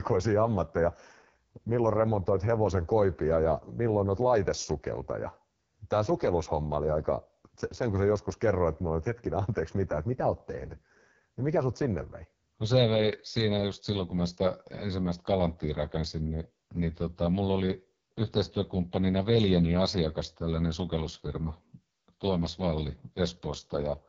erikoisia ammatteja. Milloin remontoit hevosen koipia ja milloin olet laitesukeltaja? Tämä sukellushomma oli aika, sen kun sä joskus kerroit mulle, että hetkinen anteeksi mitä, että mitä oot tehnyt, niin mikä sut sinne vei? No se vei siinä just silloin, kun mä sitä ensimmäistä kalanttia rakensin, niin, niin tota, mulla oli yhteistyökumppanina veljeni asiakas, tällainen sukellusfirma, Tuomas Valli Espoosta ja –